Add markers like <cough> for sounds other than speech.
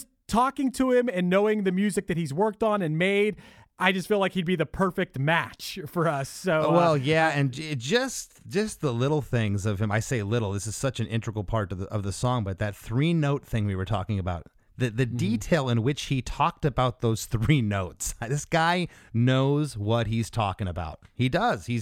talking to him and knowing the music that he's worked on and made I just feel like he'd be the perfect match for us. So oh, uh, well, yeah, and just just the little things of him. I say little. This is such an integral part of the of the song, but that three note thing we were talking about the the mm-hmm. detail in which he talked about those three notes. <laughs> This guy knows what he's talking about. He does. He's